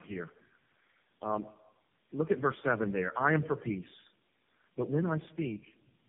here. Um, look at verse 7 there. I am for peace, but when I speak,